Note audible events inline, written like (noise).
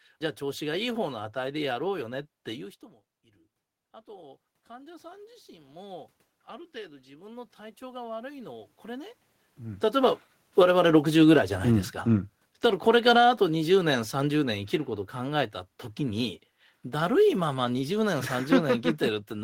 じゃあ調子がいい方の値でやろうよねっていう人もいる。あと、患者さん自身も、ある程度自分の体調が悪いのを、これね、例えば我々60ぐらいじゃないですか。うんだからこれからあと20年、30年生きることを考えた時に、だるいまま20年、30年生きてるって (laughs) な